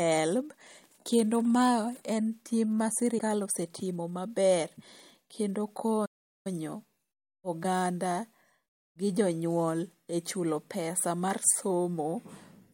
helb kendo ma en tim ma sirikal osetimo maber kendo okonyo oganda gi jonyuol e chulo pesa mar somo